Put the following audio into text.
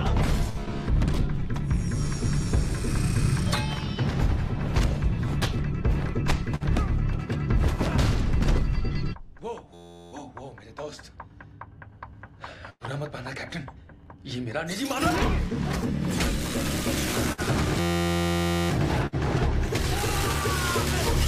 मत पाना कैप्टन ये मेरा निजी मामला है